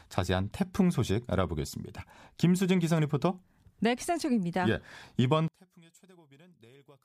자세한 태풍 소식 알아보겠습니다. 김수진 기상 리포터. 네, 기상청입니다. 예, 이번 태풍의 최대 고비는 내일과